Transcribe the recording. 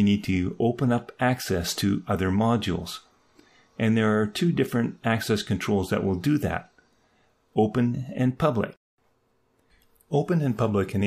need to open up access to other modules. And there are two different access controls that will do that open and public. Open and public